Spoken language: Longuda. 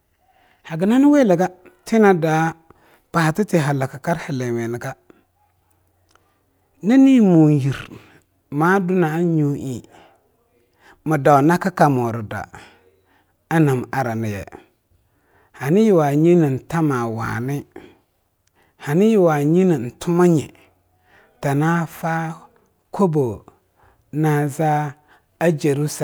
haga nani wulaga tina dwa paha titi ha lakikar kwanwini ga nani mu yir ma du na nyuiz ma dau nakikamu rida, nam ara nanye hani yuwa yina tama wani hani yuwa yina intumanye ta na fa kobo na zaa Jerusalem